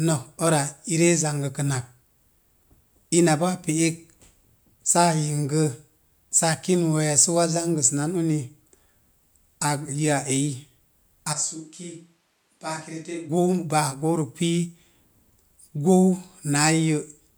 nok ora i ree zangəkənak. Ina boo a pe'ek saa yingə saa kinən we̱e̱s sa waz zangəsənan uni, a-yə’ a eyo, a sú ki, baakirə te̱ gou, ba'a gourək pii. Gon naa yə’